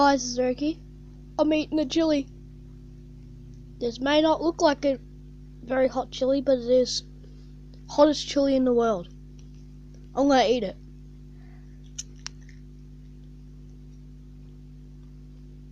guys, it's Ricky. I'm eating a chili. This may not look like a very hot chili, but it is hottest chili in the world. I'm gonna eat it.